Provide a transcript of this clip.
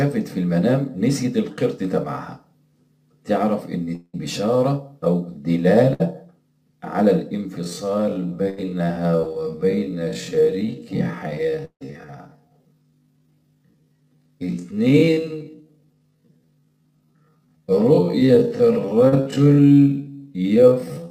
شافت في المنام نسيت القرط تبعها تعرف إن بشارة أو دلالة على الانفصال بينها وبين شريك حياتها اثنين رؤية الرجل يفقد